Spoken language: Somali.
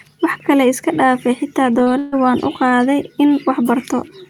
Waxkale iskadaaf eeh xita doorey wan ukaade ini waxbarto.